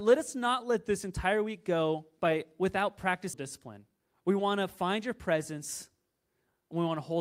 let us not let this entire week go by without practicing discipline. We want to find your presence and we want to hold